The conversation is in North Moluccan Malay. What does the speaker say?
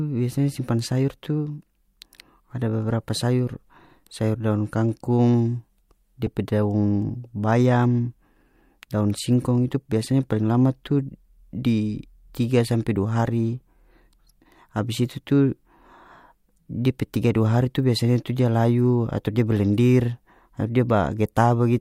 biasanya simpan sayur tu ada beberapa sayur sayur daun kangkung depe daun bayam daun singkong itu biasanya paling lama tu di tiga sampe dua hari abis itu tu depe tiga dua hari tu biasanya tu dia layu atau dia ba lendir dia ba geta